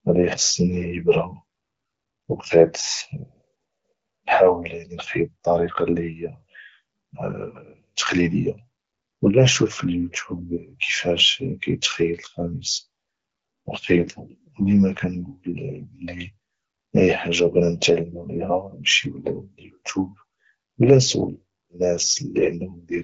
غادي يخصني ابره وخيط نحاول يعني نخيط الطريقه اللي هي تقليديه ولا نشوف في اليوتيوب كيفاش كايتخيط القميص ونخيطوا وديما كنقول بلي اي جاجة بغينا نتعلمو ليها نمشيو لليتوب ولى نسولو ناس يعني اللي هما عندهم